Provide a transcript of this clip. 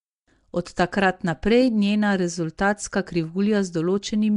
Od takrat naprej njena rezultatska krivulja z določenimi